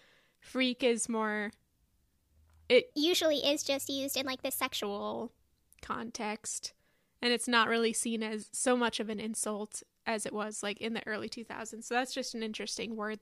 freak is more. It usually is just used in like this sexual context, and it's not really seen as so much of an insult as it was like in the early 2000s. So that's just an interesting word